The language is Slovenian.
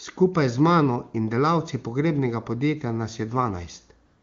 Skupaj z mano in delavci pogrebnega podjetja nas je dvanajst.